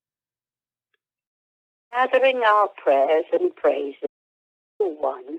Gathering our prayers and praises one,